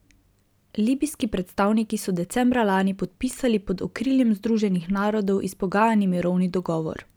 Libijski predstavniki so decembra lani podpisali pod okriljem Združenih narodov izpogajani mirovni dogovor.